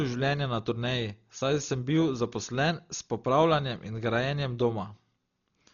življenja na turneji, saj sem bil zaposlen s popravljanjem in grajenjem doma.